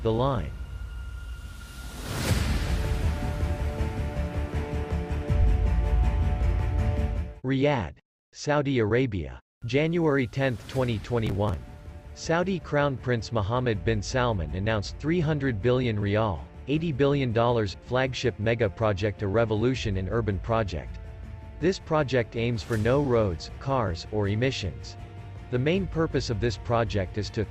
The Line. Riyadh, Saudi Arabia. January 10, 2021. Saudi Crown Prince Mohammed bin Salman announced 300 billion rial, $80 billion flagship mega project A Revolution in Urban Project. This project aims for no roads, cars, or emissions. The main purpose of this project is to